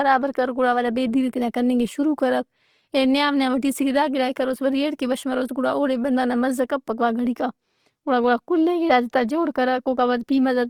برابر کر گُڑا ولدا بیدیر ئے تینا کننگ ئے شروع کرک۔ نیام نیام ئٹی اسیکہ دا گِڑا ئے کروس وری ایڑکہ بش مروس گُڑا اوڑے بندغ نا مزہ کپک واگڑیکا۔ وا ولدا کل ئے گِڑات ئے تہ جوڑ کرک۔ اوکا پد پیمازات ئے